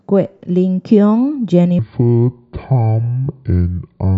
Quek Ling Kiong Jennifer Tham and